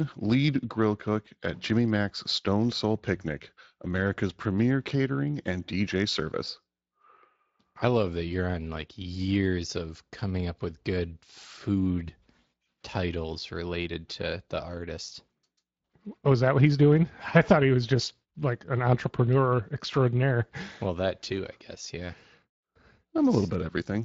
lead grill cook at Jimmy Mack's Stone Soul Picnic, America's premier catering and DJ service. I love that you're on like years of coming up with good food titles related to the artist. Oh, is that what he's doing? I thought he was just like an entrepreneur extraordinaire. Well, that too, I guess. Yeah. I'm a little bit everything.